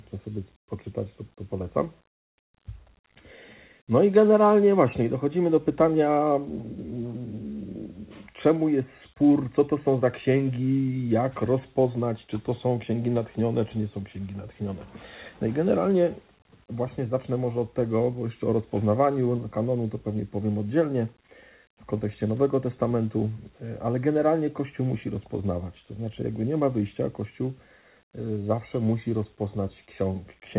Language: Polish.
chce sobie poczytać, to, to polecam. No i generalnie właśnie dochodzimy do pytania, czemu jest spór, co to są za księgi, jak rozpoznać, czy to są księgi natchnione, czy nie są księgi natchnione. No i generalnie właśnie zacznę może od tego, bo jeszcze o rozpoznawaniu kanonu to pewnie powiem oddzielnie w kontekście Nowego Testamentu, e, ale generalnie Kościół musi rozpoznawać. To znaczy, jakby nie ma wyjścia, Kościół e, zawsze musi rozpoznać ksiąg,